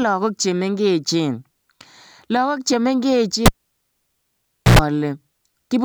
lagok che mengechen. Lagok che mengechen ale